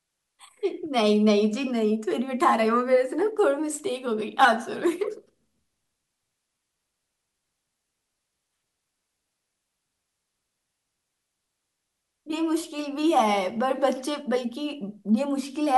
नहीं नहीं जी नहीं फिर भी अठारह है वो मेरे से ना थोड़ी मिस्टेक हो गई आप सॉरी ये मुश्किल भी है पर बच्चे बल्कि ये मुश्किल है